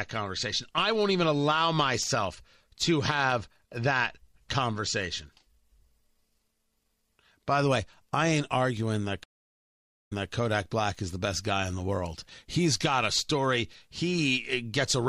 conversation. I won't even allow myself to have that conversation. By the way, I ain't arguing that Kodak Black is the best guy in the world. He's got a story. He uh, gets